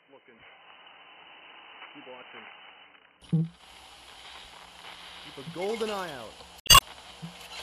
looking. Keep watching for Golden Eye Out.